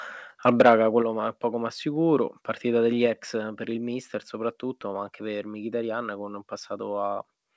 al Braga quello ma- poco ma sicuro, partita degli ex per il mister soprattutto, ma anche per Mkhitaryan con un passato a,